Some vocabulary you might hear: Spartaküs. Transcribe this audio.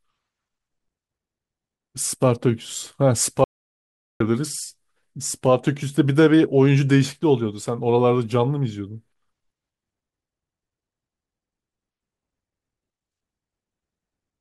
Spartaküs. Ha, Spartaküs'ü konuşabiliriz. Spartaküs'te bir de bir oyuncu değişikliği oluyordu. Sen oralarda canlı mı izliyordun?